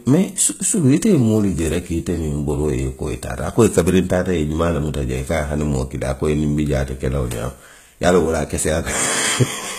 suluu, ite ye moolu je, ite niŋ boroo ye i koo i taata. A ko i ye kabiriŋ ntaata, i ye jumaa le muta? I ko a ye hani moo kiliŋ. A ko i ye ko niŋ nbi jaŋ, a te ke la wo ňaama. I ye a loŋ woto a keseyaata